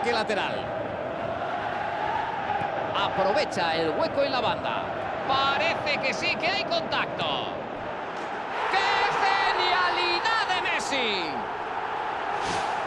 lateral. Aprovecha el hueco en la banda. Parece que sí, que hay contacto. ¡Qué genialidad de Messi!